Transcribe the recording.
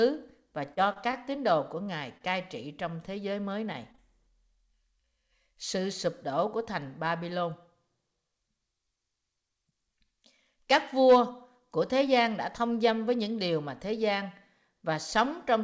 thứ và cho các tín đồ của Ngài cai trị trong thế giới mới này. Sự sụp đổ của thành Babylon Các vua của thế gian đã thông dâm với những điều mà thế gian – và sống trong